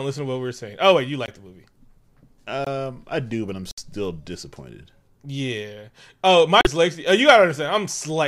listen to what we are saying oh wait you like the movie um i do but i'm still disappointed yeah oh my dyslexia oh, you gotta understand i'm slightly